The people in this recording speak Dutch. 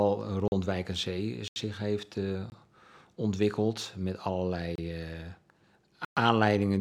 rond Wijk en Zee zich heeft ontwikkeld met allerlei aanleidingen